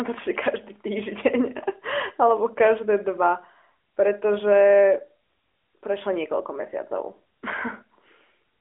natočiť každý týždeň alebo každé dva, pretože prešlo niekoľko mesiacov.